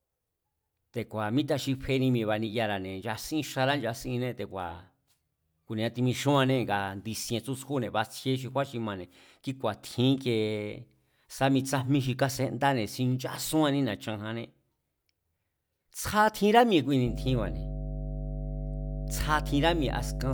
Te̱ku̱a̱ míta xi feni mi̱e̱ba̱ niyarane nchasín xara ncha siné teku̱a̱ ku̱ni timixúannee̱ ngaa̱ nchisien tsjú tsjúne̱ batsjíé kjúán xi mane̱ kí ku̱a̱tjin íkiee sá mi tsájmí xi kasendáne̱ xinchásúanní na̱chanjanné, tsja tjinrá mi̱e̱ kui ni̱tjinba̱ne̱, tsja tjinra mi̱e̱ askan